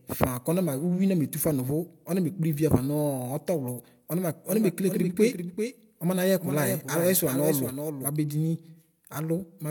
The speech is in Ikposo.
nafɔa akonama uwiname tufa nuvu, ɔname kplivi ɣafanɔɔ ɔtɔwlɔ, ɔnanma ɔnamekele ɛkɛdi kpekpe. Ɔmanayɛkulaɛ aluayisu la nɔlu mabedini, alumabedini